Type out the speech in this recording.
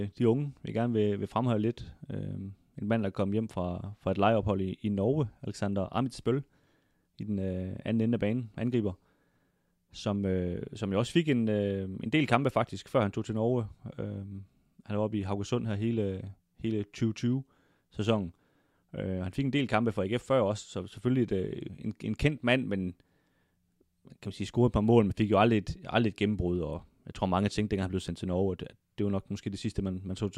de unge, vi gerne vil, vil fremhøre lidt. Øh, en mand, der kom hjem fra, fra et lejeophold i, i Norge, Alexander Amitsbøl, i den øh, anden ende af banen, angriber som, øh, som jo også fik en, øh, en del kampe faktisk, før han tog til Norge. Øh, han var oppe i Haugesund her hele, hele 2020-sæsonen. Øh, han fik en del kampe for AGF før også, så selvfølgelig et, øh, en, en kendt mand, men kan man sige, scorede et par mål, men fik jo aldrig et, aldrig et gennembrud, og jeg tror mange ting, dengang han blev sendt til Norge, det, det var nok måske det sidste, man, man så til